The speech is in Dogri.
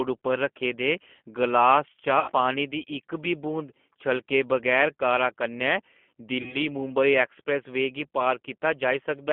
उप्पर रक्खे दे ग्लास चा पानी दी इक बी बूंद छलके बगैर कारा कन्नै दिल्ली-मुंबई ऐक्सप्रैस्स-वेऽ गी पार कीता जाई सकदा